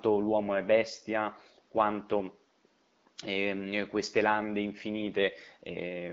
l'uomo è bestia, quanto ehm, queste lande infinite ehm,